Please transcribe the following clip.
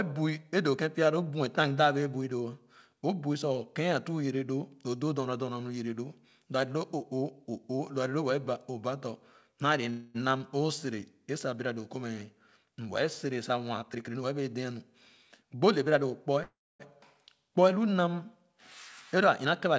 bui e doo ken pya loo buɛ taan daan wɛɛ bui doo o bui sa o keen a tuu yɛrɛ lo oo o oo la a le lo wɛɛ ba o ba tɔ̃ naa le nam o sere é sa bɛra doo kɔ mɛ e mɛ sere sa nwan tere ken nu wɛɛ dɛɛ nu gbo le bɛga doo kpuɛ kpuɛ lu nam é lo ani-na kèn ba